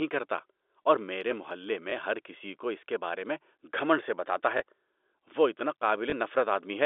کرتا اور میرے محلے میں ہر کسی کو اس کے بارے میں گھمنڈ سے بتاتا ہے۔ وہ اتنا قابل نفرت آدمی ہے۔